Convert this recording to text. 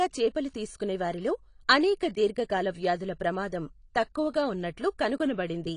చేపలు తీసుకునేవారిలో అనేక దీర్ఝకాల వ్యాధుల ప్రమాదం తక్కువగా ఉన్నట్లు కనుగొనబడింది.